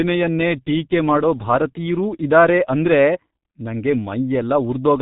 ಸೇನೆಯನ್ನೇ ಟೀಕೆ ಮಾಡೋ ಭಾರತೀಯ್ರೂ ಇದಾರೆ ಅಂದ್ರೆ ನಂಗೆ ಮೈಯೆಲ್ಲ ಉರ್ದೋಗತ್ತೆ.